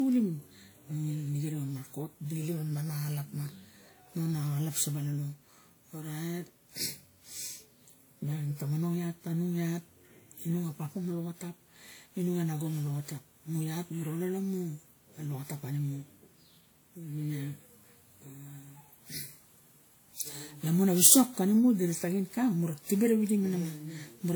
xirip a marakot ana xalap ma non a xalap abololo orait miang tamanong iat tanung iat a papa maxa loxot a lmama moxa laoxotap mura ololo mu a mom loxotap panimu ine miang lamun a wisok kimu dira taxin ka mura tibe rawidi me mura